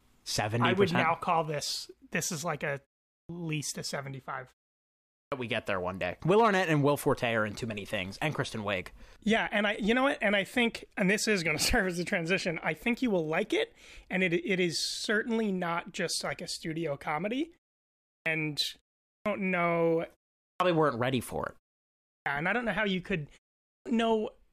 seventy. I would now call this. This is like a least a seventy five. we get there one day. Will Arnett and Will Forte are in too many things, and Kristen Wiig. Yeah, and I, you know what, and I think, and this is going to serve as a transition. I think you will like it, and it it is certainly not just like a studio comedy, and don't know. probably weren't ready for it. Yeah, and I don't know how you could. don't know